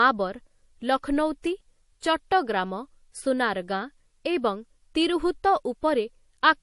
ମାବର୍‌, ଲଖ୍‌ନୌତି, ଚଟ୍ଟଗ୍ରାମ, ସୁନାର୍‌ଗାଁ ଏବଂ ତିର୍‌ହୁତ ଉପରେ